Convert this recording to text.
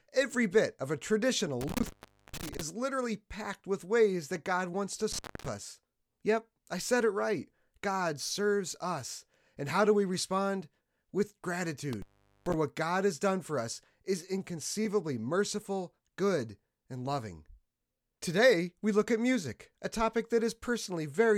Every bit of a traditional is literally packed with ways that God wants to us. Yep, I said it right. God serves us. And how do we respond? With gratitude what God has done for us is inconceivably merciful, good, and loving. Today, we look at music, a topic that is personally very